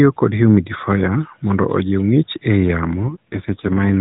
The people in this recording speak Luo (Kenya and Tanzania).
kod 'humidifier' mondo ojiw ngich ei yamo e seche ma